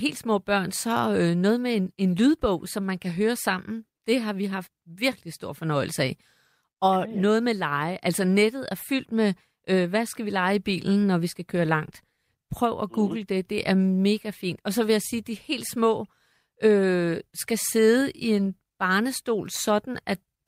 helt små børn, så øh, noget med en, en lydbog, som man kan høre sammen. Det har vi haft virkelig stor fornøjelse af og ja, ja. noget med lege. Altså nettet er fyldt med, øh, hvad skal vi lege i bilen, når vi skal køre langt? Prøv at mm. google mm. det, det er mega fint. Og så vil jeg sige, at de helt små øh, skal sidde i en barnestol, sådan at